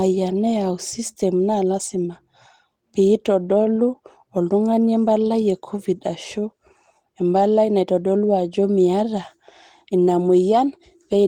neyau sistem naa lazima pwitodolu oltungani empalai e covid asho empali naitodolu ajo miata in mueyian peidim